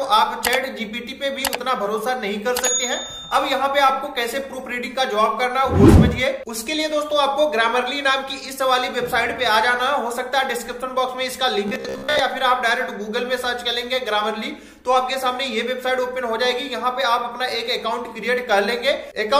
आप chat GPT पे भी उतना भरोसा नहीं कर सकते हैं अब यहाँ पे आपको कैसे प्रूफ रीडिंग का जॉब करना है वो समझिए उसके लिए दोस्तों आपको ग्रामरली नाम की इस वाली वेबसाइट पे आ जाना हो सकता है डिस्क्रिप्शन बॉक्स में इसका लिंक दे दूंगा या फिर आप डायरेक्ट गूगल में सर्च कर लेंगे ग्रामरली तो आपके सामने ये वेबसाइट ओपन हो जाएगी यहाँ पे आप अपना एक अकाउंट क्रिएट कर लेंगे अकाउंट